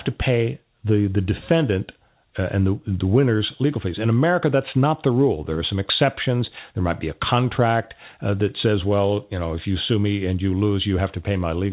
to pay the the defendant uh, and the, the winner's legal fees. In America, that's not the rule. There are some exceptions. There might be a contract uh, that says, well, you know, if you sue me and you lose, you have to pay my legal